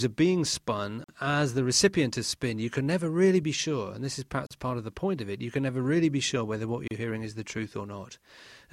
are being spun as the recipient of spin, you can never really be sure, and this is perhaps part of the point of it, you can never really be sure whether what you're hearing is the truth or not.